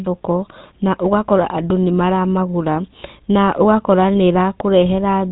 thoko, na ũgakora andũ nĩmaramagũra. Na ũgakora nĩrakũrehera